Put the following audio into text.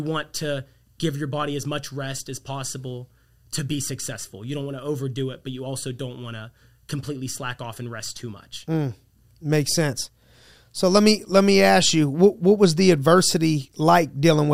want to give your body as much rest as possible to be successful. You don't want to overdo it, but you also don't want to completely slack off and rest too much. Mm, makes sense. So let me let me ask you, what what was the adversity like dealing